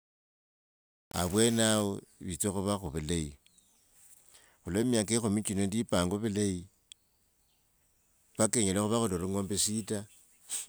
avyonao vyitsa khuvakho vulayi, lwe miaka likhumk chino ninipanga vulayi, paka enyela khuvakho nende rung’ombe sita